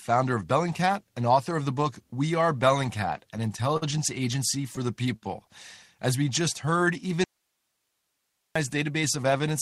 founder of Bellingcat and author of the book We Are Bellingcat, an intelligence agency for the people. As we just heard, even organized database of evidence